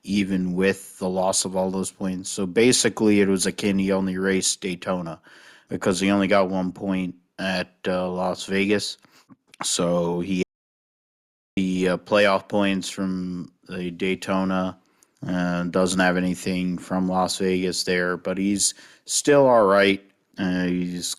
even with the loss of all those points. So basically, it was akin he only raced Daytona because he only got one point at uh, Las Vegas. So he the uh, playoff points from the Daytona uh, doesn't have anything from Las Vegas there, but he's still all right. Uh, he's